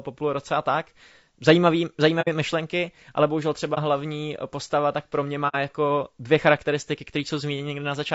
po půl roce a tak zajímavý, zajímavé myšlenky, ale bohužel třeba hlavní postava tak pro mě má jako dvě charakteristiky, které jsou zmíněny někde na začátku